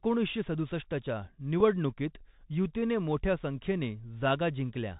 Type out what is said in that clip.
एकोणीसशे सदुसष्टच्या निवडणुकीत युतीने मोठ्या संख्येने जागा जिंकल्या.